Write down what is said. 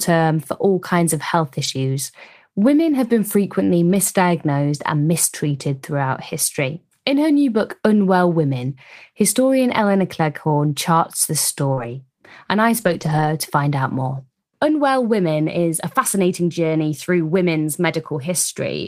term for all kinds of health issues, women have been frequently misdiagnosed and mistreated throughout history. In her new book, Unwell Women, historian Elinor Cleghorn charts the story, and I spoke to her to find out more. Unwell Women is a fascinating journey through women's medical history,